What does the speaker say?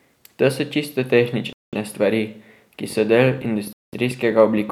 To so čisto tehnične stvari, ki so del industrijskega oblikovanja.